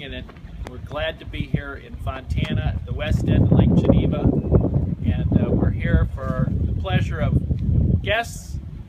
and it, we're glad to be here in Fontana, the west end of Lake Geneva, and uh, we're here for the pleasure of guests